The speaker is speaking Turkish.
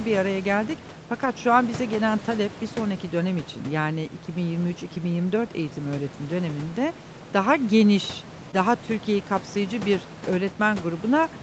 bir araya geldik. Fakat şu an bize gelen talep bir sonraki dönem için yani 2023-2024 eğitim öğretim döneminde daha geniş, daha Türkiye'yi kapsayıcı bir öğretmen grubuna